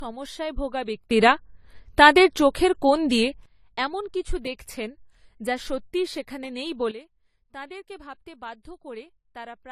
সমস্যায় ভোগা ব্যক্তিরা, তাঁদের চোখের কোণ দিয়ে এমন কিছু দেখছেন যা সত্যিই সেখানে নেই বলে, তাঁদেরকে ভাবতে বাধ্য করে তারা